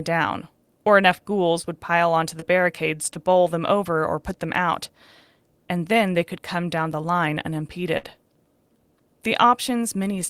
down, or enough ghouls would pile onto the barricades to bowl them over or put them out, and then they could come down the line unimpeded. The options Minnie's